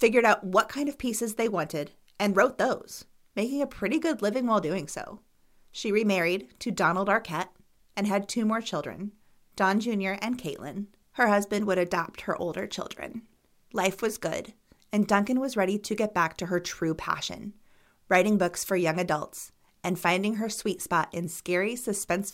figured out what kind of pieces they wanted, and wrote those, making a pretty good living while doing so. She remarried to Donald Arquette and had two more children, Don Jr. and Caitlin. Her husband would adopt her older children. Life was good, and Duncan was ready to get back to her true passion writing books for young adults, and finding her sweet spot in scary, suspenseful